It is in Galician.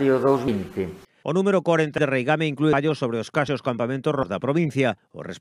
o 2020. O número 46 de Reigame inclúe traballos sobre os castros e os campamentos romanos da provincia. Os